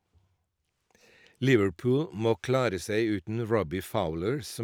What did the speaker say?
Liverpool må klare seg uten Robbie Fowler som